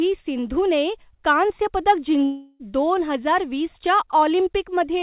V. सिंधूने कांस्यपदक जिंकले दोन हजार वीसच्या ऑलिम्पिकमध्ये.